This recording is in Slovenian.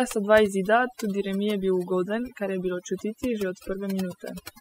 sta dva izida, tudi remi je bil ugoden, kar je bilo čutiti že od prve minute.